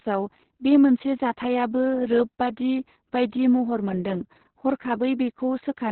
समाजाव बे मोनसे जाथायाबो रोब बादि बाइदि महर मोन्दों हरखाबै बेखौ सोखानो